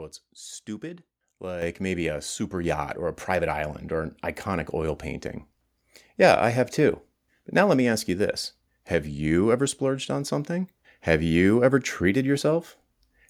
quotes stupid? Like maybe a super yacht or a private island or an iconic oil painting? Yeah, I have too. But now let me ask you this Have you ever splurged on something? Have you ever treated yourself?